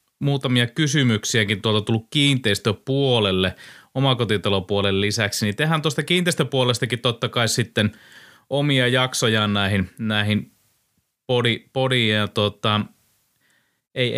muutamia kysymyksiäkin tuolta tullut kiinteistöpuolelle – omakotitalopuolen lisäksi, niin tehän tuosta kiinteistöpuolestakin totta kai sitten omia jaksojaan näihin, näihin podi, podiin ja tota, ei,